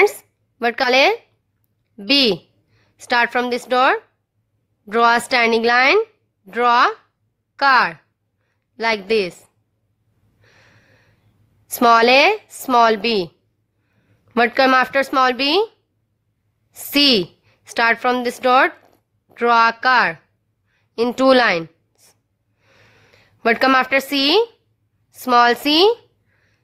what small a b start from this door draw a standing line draw car like this small a small b what come after small b c start from this door draw a car in two lines. But come after C? Small c,